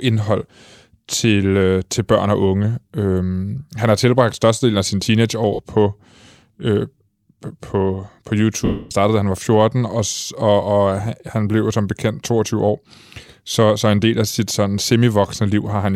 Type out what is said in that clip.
indhold til, øh, til børn og unge. Øhm, han har tilbragt størstedelen af sin teenageår på, øh, på, på YouTube. startede, da han var 14, og, og, og han blev som bekendt 22 år så, så en del af sit sådan semivoksne liv har han